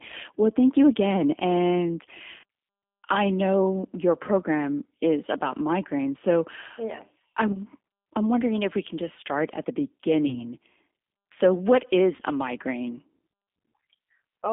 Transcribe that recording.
Well, thank you again. And I know your program is about migraines. So yes. I'm I'm wondering if we can just start at the beginning. So what is a migraine?